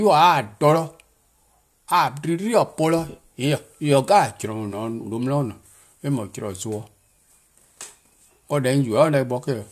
yubo-a 'do eh neh bo eh' 'o.